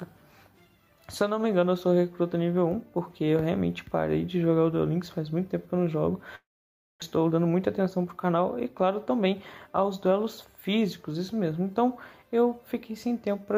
Se eu não me engano, eu sou recruta nível 1, porque eu realmente parei de jogar o Links, faz muito tempo que eu não jogo. estou dando muita atenção pro canal e, claro, também aos duelos físicos, isso mesmo. Então, eu fiquei sem tempo para